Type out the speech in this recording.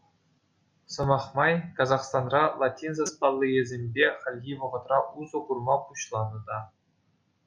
Сӑмах май, Казахстанра латин саспаллийӗсемпе хальхи вӑхӑтра усӑ курма пуҫланӑ та.